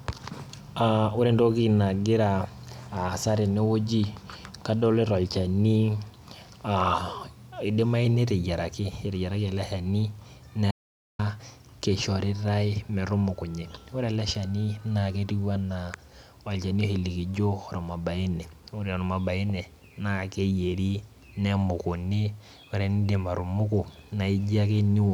Aa ore entokinagira aasa tenewueji, kadolta olchani a oidimae neteyiaraki eteyiaraki eleshani na kishoritae metumukunye, ore eleshani na kertiu ana olchani oshi likijo ormabaine, ore ormabaine nakeyieri nemukuni, ore piindip atumuku naija ake niok,